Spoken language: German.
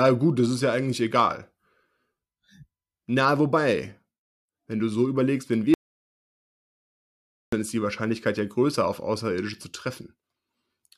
gut, das ist ja eigentlich egal. Na, wobei, wenn du so überlegst, wenn wir dann ist die Wahrscheinlichkeit ja größer, auf Außerirdische zu treffen.